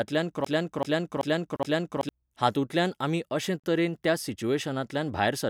उदकांतल्यान हातुंतल्यान आमी अशें तरेन त्या सिचुएशनांतल्यान भायर